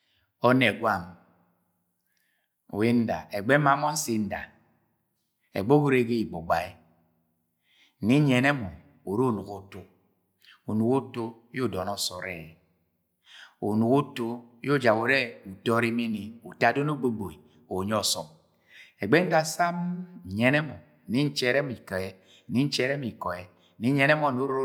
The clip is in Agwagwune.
Ọnegwam, wẹ nda ẹgbẹghe yẹ mma mo nsi nda, ẹgbeghe ye ure ga igbọbare nni nyẹnẹ mọ uru unugo utu, unugo utu yẹ udọnọ sọọde ẹ unugo utu yẹ ufak ure uto ọrimini uto adon agbogboi unyi ọsọm. Ẹgbẹghe yẹ nda samm nyena mo, nni nchẹrẹ mọ ikọ ẹ, nni nchẹrẹ mọ iko ẹ nni nyẹnẹ nẹ ure uru